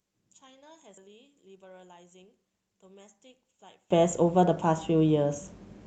China has gradually liberalising domestic flight fares over the past few years